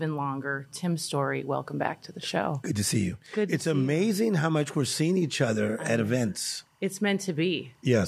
even longer. Tim Storey, welcome back to the show. Good to see you. Good. It's amazing you. how much we're seeing each other at events. It's meant to be. Yes,